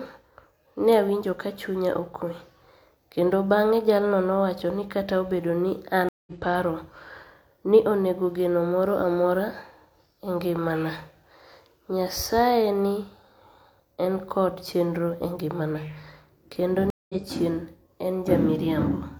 niawinijo ka chuniya okuwe, kenido banig'e jalno nowacho nii kata obedo nii ni e ani paro nii onige geno moro amora e nigimania, niyasaye ni e niikod cheniro e nigimania, kenido jachieni eni ja miriambo.